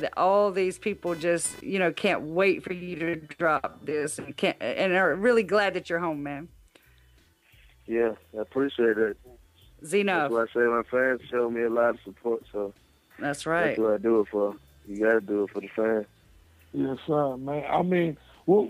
that all these people just you know can't wait for you to drop this and can't and are really glad that you're home, man. Yeah, I appreciate it. Zeno. That's why I say my fans show me a lot of support. So that's right. That's what I do it for. You got to do it for the fans. Yes, sir, man. I mean, what